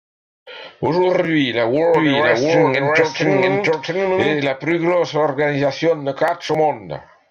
Aujourd'hui, la World Wrestling Entertainment est la plus grosse organisation de catch au monde.